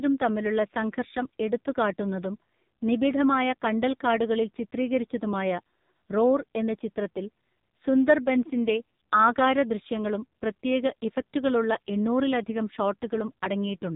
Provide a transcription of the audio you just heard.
തമ്മിലുള്ള സംഘർഷം എടുത്തുകാട്ടുന്നതും നിബിഡമായ കണ്ടൽക്കാടുകളിൽ ചിത്രീകരിച്ചതുമായ റോർ എന്ന ചിത്രത്തിൽ സുന്ദർബൻസിന്‍റെ ആകാശ ദൃശ്യങ്ങളും പ്രത്യേക ഇഫക്റ്റുകളുള്ള എണ്ണൂറിലധികം ഷോട്ടുകളും അടങ്ങിയിട്ടുണ്ട്.